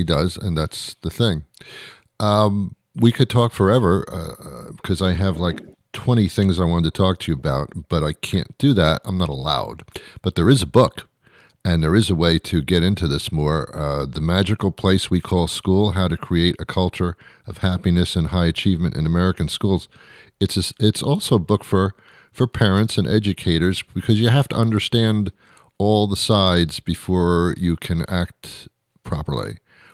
does, and that's the thing. Um, we could talk forever because uh, uh I have like 20 things I wanted to talk to you about, but I can't do that. I'm not allowed. But there is a book, and there is a way to get into this more. Uh, the Magical Place We Call School How to Create a Culture of Happiness and High Achievement in American Schools. It's, a, it's also a book for, for parents and educators because you have to understand all the sides before you can act properly